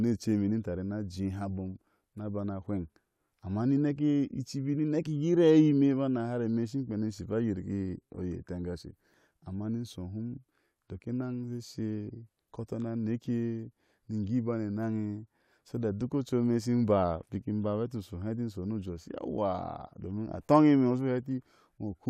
ni ece. ime ina tari ina jéhi abomni a bana hweŋ amma ni neke, icibi gi nɛke igi rɛyo imeba, nahare ime ishi nɛke a yirki he oyre eten gashe. amma ni shɔ humi indok enaŋ she sheɛ inkɔtɔ ni. ane ke, ingui iban enaŋe so that duko ucu ime ishi ima bikimba a hɛti shɔni. hé ime hɛt in shɔ ni u jos, yowaa domi a toŋe ino u shu hɛti iŋo ukúi